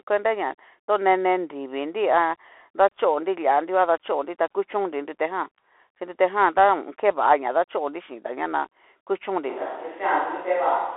cuenta ña to nene nrivinri a dachonri lia nunguan dachonri, ta kuchonnri nrutejan, chí nrutejan ta hu u un. keva ña dachonri xhinta ñana kuchonnritá xhi nrutejan ngu ruteva.